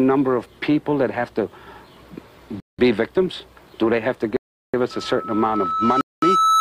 number of people that have to be victims? Do they have to give us a certain amount of money?